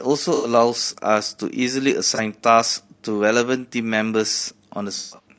also allows us to easily assign task to relevant team members on the spot